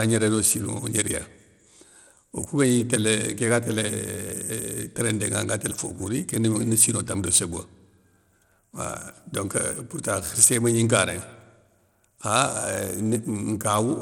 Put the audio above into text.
tangnéré do sino gnéri ya, okou guégni télé, nké ga télé euuh téréndé ŋa, nga télé fo mouri, kén ndi ma ne sino tamou do ségouwa, ahh donc pourta khirssé mégnin nkané, kha ndi kawou,